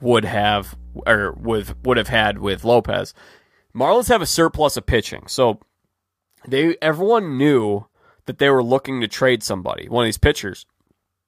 would have or with would have had with Lopez. Marlins have a surplus of pitching, so they everyone knew that they were looking to trade somebody, one of these pitchers.